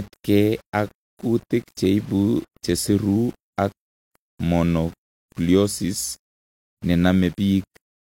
Ketkee ak kuutik cheibu chesiruu ak mononucleosis nename biik